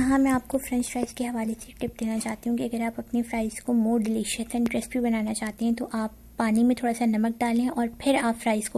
यहाँ मैं आपको फ्रेंच फ्राइज़ के हवाले से टिप देना चाहती हूँ कि अगर आप अपनी फ्राइज़ को मोर डिलीशियस एंड क्रिस्पी बनाना चाहते हैं तो आप पानी में थोड़ा सा नमक डालें और फिर आप फ्राइज़ को